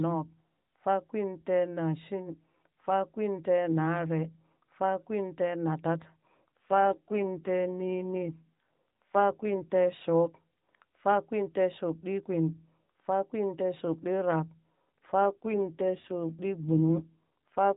faakwinteenashin, faakwinteenaare, faakwinteenatat, faakwinteninit, faakwinteeshub, faakwinteeshubɗikwin, faateeshubɗirab, faakwinteeshubɗibgunung,